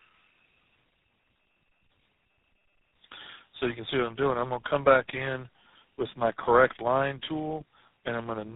so you can see what I'm doing. I'm gonna come back in with my correct line tool and I'm gonna